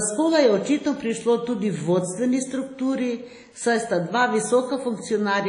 razkola je očitno prišlo tudi v vodstveni strukturi, saj sta dva visoka funkcionarja